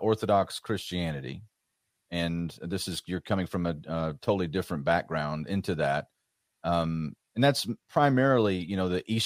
Orthodox Christianity, and this is you're coming from a totally different background into that, um, and that's primarily you know the